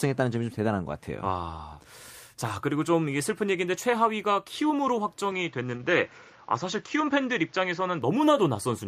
달성했다는 점이 좀 대단한 것 같아요. 아. 자, 그리고 좀 이게 슬픈 얘기인데 최하위가 키움으로 확정이 됐는데 아 사실 키움 팬들 입장에서는 너무나도 낯선